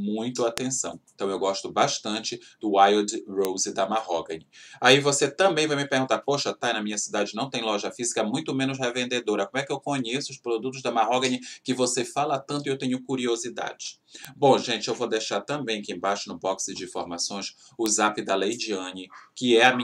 muito atenção. Então eu gosto bastante do Wild Rose da Mahogany. Aí você também vai me perguntar, poxa, tá, na minha cidade não tem loja física, é muito menos revendedora. Como é que eu conheço os produtos da Mahogany que você fala tanto e eu tenho curiosidade? Bom, gente, eu vou deixar também aqui embaixo no box de informações o zap da Lady Anne que é a